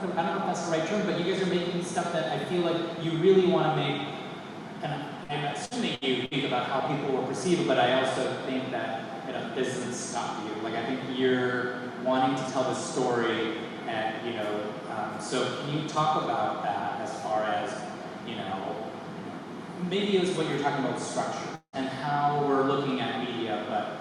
the, I don't know if that's the right term, but you guys are making stuff that I feel like you really want to make, and I'm assuming you think about how people will perceive it, but I also think that isn't stop you. Like I think you're wanting to tell the story, and you know, um, so can you talk about that as far as you know, maybe it was what you're talking about structures and how we're looking at media, but